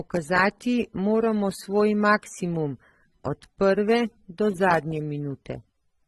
Pokazati moramo svoj maksimum, od prve do zadnje minute.